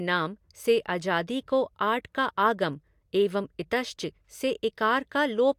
से अजादि को आट् का आगम एवं इतश्च से इकार का लोप